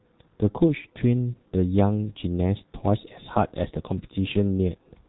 the coach trained the young gymnast twice as hard as the competition neared